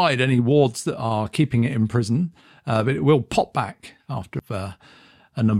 any wards that are keeping it in prison, uh, but it will pop back after of uh, a number